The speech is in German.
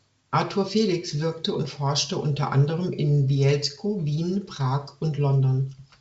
Arthur Felix wirkte und forschte unter anderem in Bielsko, Wien, Prag und London.